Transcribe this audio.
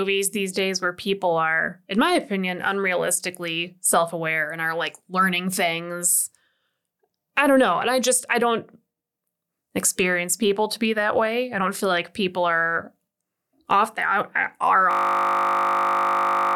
movies these days where people are, in my opinion, unrealistically self aware and are like learning things. I don't know. And I just, I don't experience people to be that way. I don't feel like people are off that are